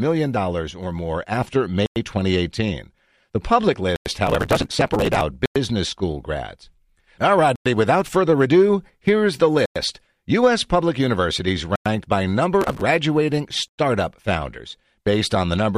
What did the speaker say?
million dollars or more after May 2018. The public list, however, doesn't separate out business school grads. Alrighty, without further ado, here's the list. U.S. public universities ranked by number of graduating startup founders, based on the number